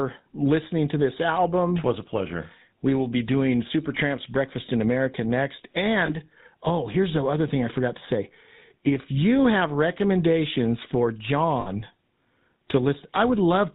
listening to this album. It was a pleasure. We will be doing Supertramp's Breakfast in America next. And oh, here's the other thing I forgot to say. If you have recommendations for John to listen, I would love